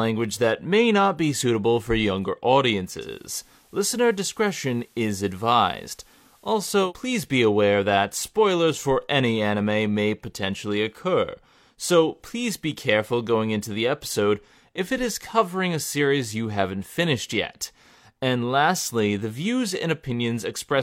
language that may not be suitable for younger audiences. Listener discretion is advised. Also, please be aware that spoilers for any anime may potentially occur, so please be careful going into the episode if it is covering a series you haven't finished yet. And lastly, the views and opinions expressed